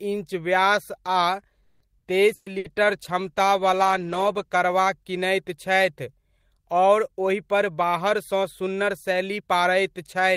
Inch व्यास आ तेइस लीटर क्षमतावला नब करवा कीनैत छथि, आओर ओहिपर बाहरसँ सुन्नर शैली पारैत छथि।